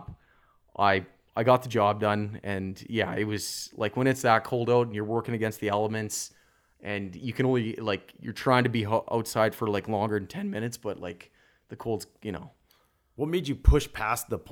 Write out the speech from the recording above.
I I got the job done, and yeah, it was like when it's that cold out and you're working against the elements, and you can only like you're trying to be ho- outside for like longer than ten minutes, but like the cold's you know what made you push past the